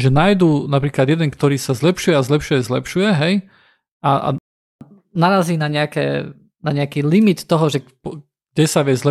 že nájdu napríklad jeden, ktorý sa zlepšuje a zlepšuje, zlepšuje, hej, a, a narazí na nejaké na nejaký limit toho, že kde sa vie